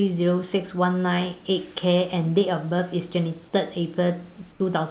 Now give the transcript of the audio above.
Zero six one nine eight K and Date of birth IS twenty Third April two thousand